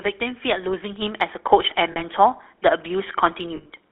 victim feared losing him as a coach and mentor the abuse continued